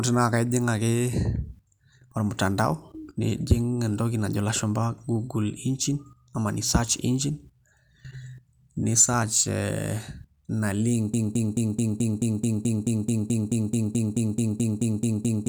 naa ijing' ake ormutandao nijing' entoki najo ilashumba google engine nisearch ina link